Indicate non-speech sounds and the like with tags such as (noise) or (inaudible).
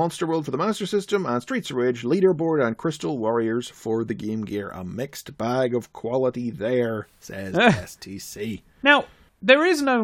Monster World for the Master System, and Streets of Rage, Leaderboard and Crystal Warriors for the Game Gear. A mixed bag of quality there, says STC. (laughs) Eh. Now, there is no